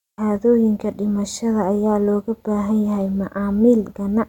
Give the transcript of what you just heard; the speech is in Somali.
Shahaadooyinka dhimashada ayaa looga baahan yahay macaamil ganacsi